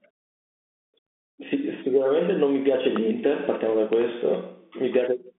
Sì, sicuramente non mi piace l'Inter, partiamo da questo. Mi piace,